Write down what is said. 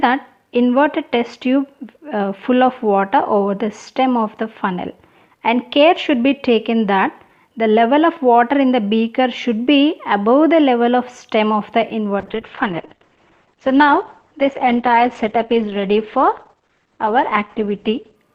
that invert a test tube uh, full of water over the stem of the funnel and care should be taken that the level of water in the beaker should be above the level of stem of the inverted funnel so now this entire setup is ready for our activity